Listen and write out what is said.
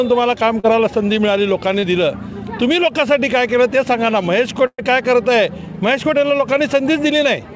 तुम्हाला काम करायला संधी मिळाली लोकांनी दिलं तुम्ही लोकांसाठी काय केलं ते सांगा ना महेश कोटे काय करत आहे महेश कोटेला लोकांनी संधीच दिली नाही